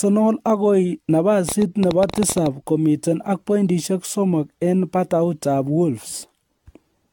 Arsenal agoi nabasit nebo tisap komiten ak pointishek somok en batautab Wolves